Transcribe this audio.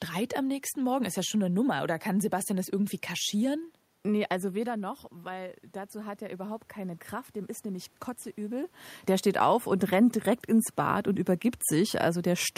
Streit am nächsten Morgen? Ist ja schon eine Nummer. Oder kann Sebastian das irgendwie kaschieren? Nee, also weder noch, weil dazu hat er überhaupt keine Kraft. Dem ist nämlich kotzeübel. Der steht auf und rennt direkt ins Bad und übergibt sich. Also der stülpt